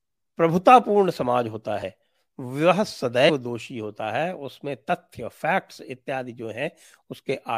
پرتا پورن سماج ہوتا ہے وہ سدیو دوشی ہوتا ہے اس میں فیکٹس اتیادی جو ہیں اس کے